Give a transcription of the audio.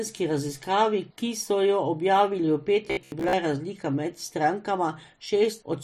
raziskavi, ki so jo objavili v petek, je bila razlika med strankama šest